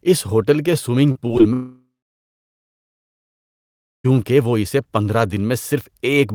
اس hotel کے swimming pool میں کیونکہ وہ اسے پندرہ دن میں صرف ایک